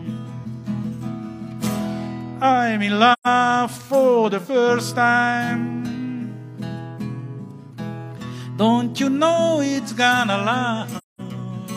I'm in love for the first time. Don't you know it's gonna last?